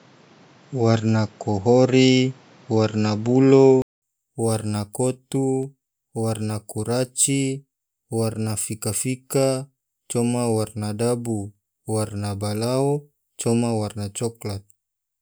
Warna kohori, warna bulo, warna kotu, warna kuraci, warna fika-fika, coma warna dabu, warna balau coma warna soklat.